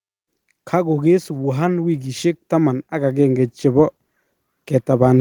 kagogees Wuhan wigisiek taman ak agenge chepo ketabankee